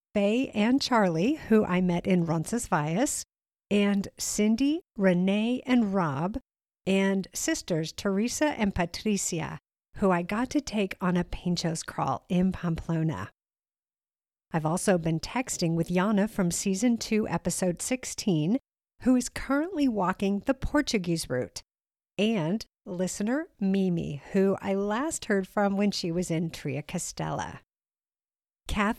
Faye and Charlie, who I met in Roncesvalles, and Cindy, Renee, and Rob, and sisters Teresa and Patricia, who I got to take on a Pinchos crawl in Pamplona. I've also been texting with Yana from season 2, episode 16, who is currently walking the Portuguese route, and listener Mimi, who I last heard from when she was in Triacastela. Kathy